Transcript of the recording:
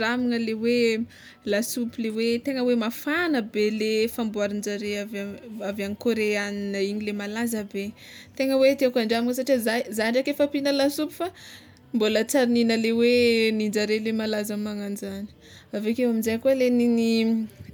handramagna le hoe lasopy le hoe tegna hoe mafagna be le famboarinjare avy am- avy any kôreana igny le malaza be igny tegna hoe tiàko handramagna satria zah zah ndraiky efa mpihigna lasopy fa mbola tsy ary nihigna le hoe nenjare le malaza magnanjany; aveke amizay koa le negn'ny